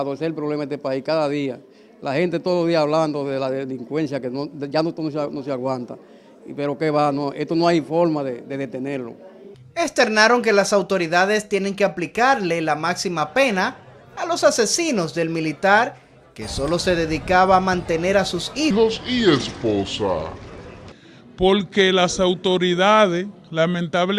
Ese es el problema de este país cada día. La gente todo los día hablando de la delincuencia que ya no, se, aguanta. Pero qué va, no, esto no hay forma de detenerlo. Externaron que las autoridades tienen que aplicarle la máxima pena a los asesinos del militar que solo se dedicaba a mantener a sus hijos y esposa porque las autoridades, lamentablemente,